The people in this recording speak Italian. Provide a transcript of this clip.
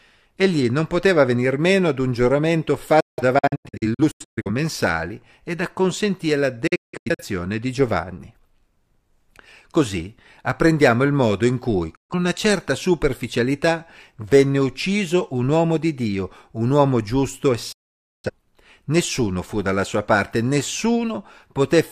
egli non poteva venir meno ad un giuramento fatto davanti ad illustri commensali ed acconsentì alla decapitazione di Giovanni. Così apprendiamo il modo in cui, una certa superficialità, venne ucciso un uomo di Dio, un uomo giusto e Nessuno fu dalla sua parte, nessuno poté